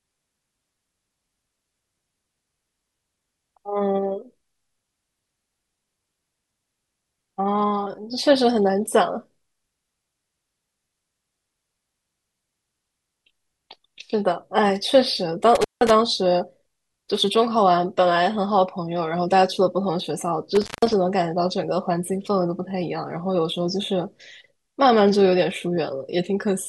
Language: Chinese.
嗯，哦啊，这确实很难讲。是的，哎，确实，当当时就是中考完，本来很好的朋友，然后大家去了不同的学校，就是能感觉到整个环境氛围都不太一样。然后有时候就是慢慢就有点疏远了，也挺可惜